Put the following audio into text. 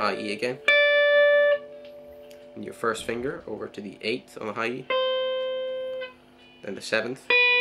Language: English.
high E again, and your first finger over to the 8th on the high E, then the 7th,